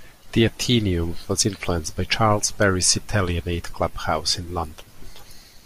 The Athenaeum was influenced by Charles Barry's Italianate club house in London.